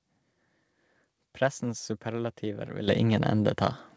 Pressens superlativer ville ingen ende ta.